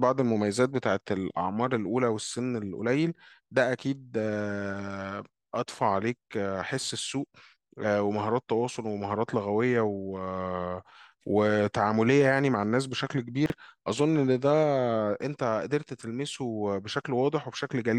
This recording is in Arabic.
بعض المميزات بتاعت الأعمار الأولى والسن القليل ده أكيد آه، أضفى عليك آه، حس السوء آه، ومهارات تواصل ومهارات لغوية و آه، وتعاملية يعني مع الناس بشكل كبير أظن إن ده أنت قدرت تلمسه بشكل واضح وبشكل